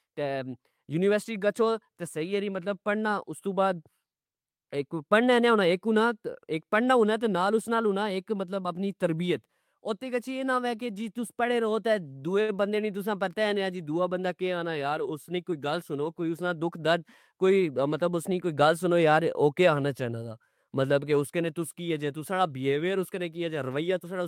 تہ ,یونیورسٹی اچ گچھو تہ سہی کری پڑھنا استو بعد ,اک پڑھنا نا نے ہونا اک پڑنا ہونا تہ نال اس نال ہونا اپنی تربیعت اتھے گچھی اے نا. وہ کہ تساں پڑے نے ہو تہ دؤے بندے نا تسا کی پتا اہ نا دؤا بندا کہ آکھنا یار اس نی کوئی گل سنو اسنا کوئی دکھ دردکوئی مطلب گل سنو او کہ آکھنا چانا سا مطلب کہ اسکے نے تس کیا جے تسا نا بیہیوئر اس کے کیا جا روئیا, تسا کے